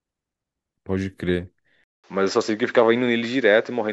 Pode crer. Mas eu só sei que eu ficava indo nele direto e morrendo